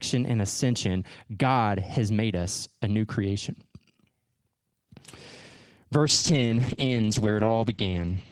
and ascension, God has made us a new creation. Verse 10 ends where it all began